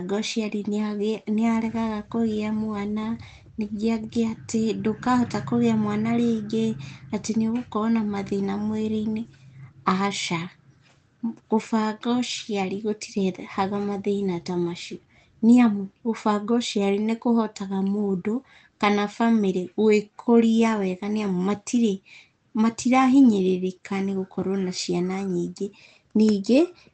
ũciari nĩ aregaga kũgĩa mwana, ningĩ angĩ atĩ, ndũkahota kũgĩa mwana rĩngĩ, atĩ nĩ ũgakorwo na mathĩna mwĩrĩ-inĩ. Aca, gũbanga ũciari gũtirehaga mathĩna ta macio nĩ amu, gũbanga ũciari nĩ kũhotaga mũndũ kana bamĩrĩ gũĩkũria wega nĩ amu matirĩ matirahinyĩrĩrĩka nĩ gũkorwo na ciana nyingĩ. Ningĩ